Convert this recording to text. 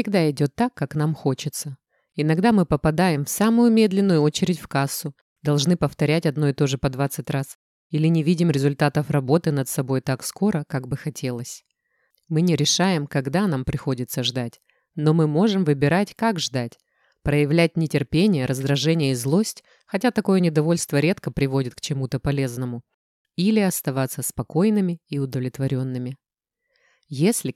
всегда идет так, как нам хочется. Иногда мы попадаем в самую медленную очередь в кассу, должны повторять одно и то же по 20 раз, или не видим результатов работы над собой так скоро, как бы хотелось. Мы не решаем, когда нам приходится ждать, но мы можем выбирать, как ждать, Проявлять нетерпение, раздражение и злость, хотя такое недовольство редко приводит к чему-то полезному. Или оставаться спокойными и удовлетворенными. Если,